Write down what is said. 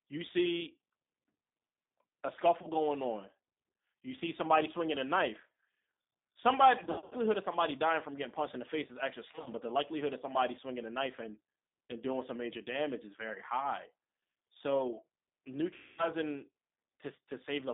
you see a scuffle going on, you see somebody swinging a knife. Somebody, the likelihood of somebody dying from getting punched in the face is extra slim, but the likelihood of somebody swinging a knife and and doing some major damage is very high. So neutralizing to, to save the